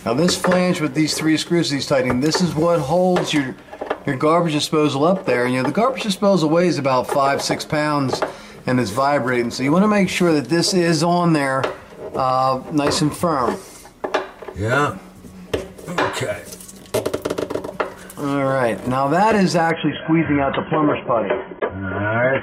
Now this flange with these three screws these tightening, this is what holds your your garbage disposal up there. And, you know, the garbage disposal weighs about five, six pounds and it's vibrating. So you want to make sure that this is on there uh, nice and firm. Yeah. Okay. All right. Now that is actually squeezing out the plumber's putty. All right.